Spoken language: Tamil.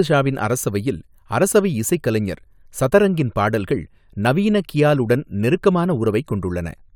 ஷாவின் அரசவையில் அரசவை இசைக்கலைஞர் சதரங்கின் பாடல்கள் நவீன கியாலுடன் நெருக்கமான உறவைக் கொண்டுள்ளன.